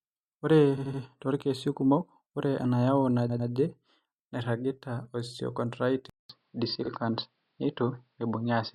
Ore toorkesii kumok, ore enayau naje nairagita eosteochondritis dissecans neitu eibung'i aasip.